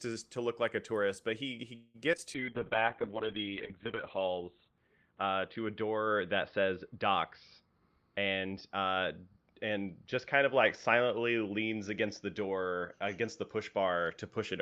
to to look like a tourist. But he he gets to the back of one of the exhibit halls, uh, to a door that says Docks, and uh, and just kind of like silently leans against the door against the push bar to push it